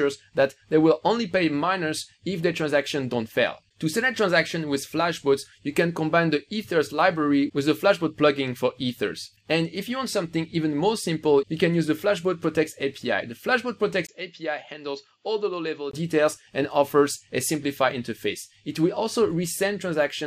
that they will only pay miners if their transaction don't fail. To send a transaction with Flashbots, you can combine the Ethers library with the Flashbot plugin for Ethers. And if you want something even more simple, you can use the Flashbot Protects API. The Flashbot Protects API handles all the low-level details and offers a simplified interface. It will also resend transactions